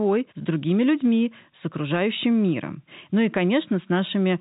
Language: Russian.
с другими людьми, с окружающим миром. Ну и, конечно, с нашими